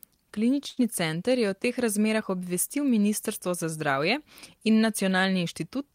Klinični center je o teh razmerah obvestil ministrstvo za zdravje in Nacionalni inštitut